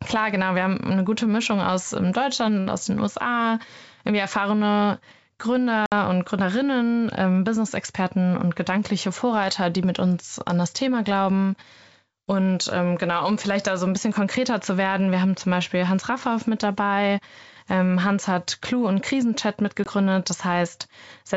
Klar, genau. Wir haben eine gute Mischung aus ähm, Deutschland, aus den USA, irgendwie erfahrene Gründer und Gründerinnen, ähm, Business-Experten und gedankliche Vorreiter, die mit uns an das Thema glauben. Und ähm, genau, um vielleicht da so ein bisschen konkreter zu werden, wir haben zum Beispiel Hans Raffauf mit dabei. Ähm, Hans hat Clue und Krisenchat mitgegründet. Das heißt,